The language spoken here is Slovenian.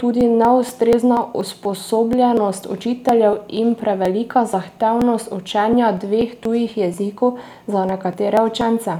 tudi neustrezna usposobljenost učiteljev in prevelika zahtevnost učenja dveh tujih jezikov za nekatere učence.